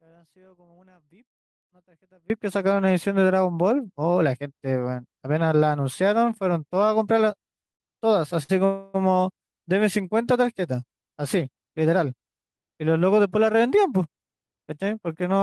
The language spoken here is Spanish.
que VIP que sacaron una edición de Dragon Ball. Oh, la gente, bueno, apenas la anunciaron, fueron todas a comprarlas, todas, así como, deme 50 tarjetas, así, literal. Y los locos después las revendían, pues, ¿cachai? Porque no